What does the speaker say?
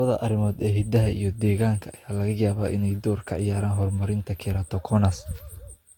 Labada arrimood ee hidaha iyo deegaanka ayaa laga yaabaa inay door ka ciyaaraan horumarinta keratoconus.